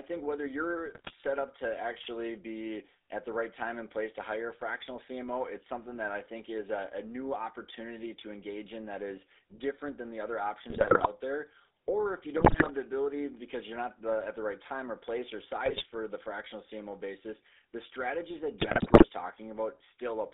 think whether you're set up to actually be at the right time and place to hire a fractional cmo it's something that i think is a, a new opportunity to engage in that is different than the other options that are out there or if you don't have the ability because you're not the, at the right time or place or size for the fractional CMO basis, the strategies that Jennifer was talking about still